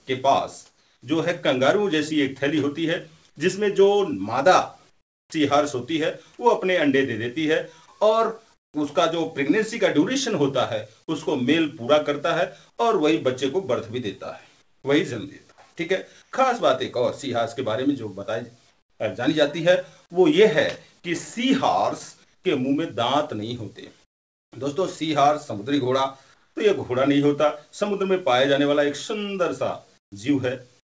के पास जो है कंगारू जैसी एक थैली होती है जिसमें जो मादा सीहर्स होती है वो अपने अंडे दे देती है और उसका जो प्रेगनेंसी का ड्यूरेशन होता है उसको मेल पूरा करता है और वही बच्चे को बर्थ भी देता है वही जन्म देता है ठीक है खास बात एक और सी हार्स के बारे में जो बताई जानी जाती है वो ये है कि सी हार्स के मुंह में दांत नहीं होते दोस्तों सी हार्स समुद्री घोड़ा तो यह घोड़ा नहीं होता समुद्र में पाया जाने वाला एक सुंदर सा जीव है